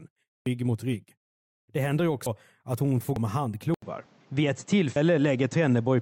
rygg mot rygg. Det händer också att hon får gå med handklovar. Vid ett tillfälle lägger Trenneborg